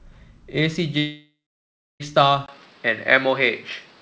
A C J Astar and M O H